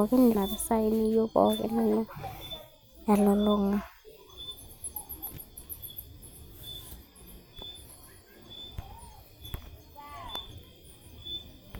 pookin nitum nena pisai niyieu pookin elulung'a.